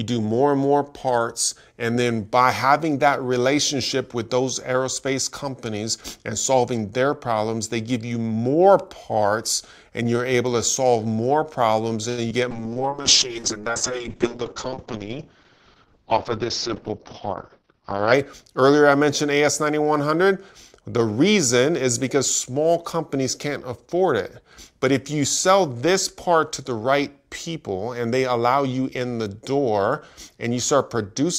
do more and more parts. And then by having that relationship with those aerospace companies and solving their problems, they give you more parts and you're able to solve more problems and you get more machines. And that's how you build a company off of this simple part. All right. Earlier, I mentioned AS9100. The reason is because small companies can't afford it. But if you sell this part to the right people and they allow you in the door and you start producing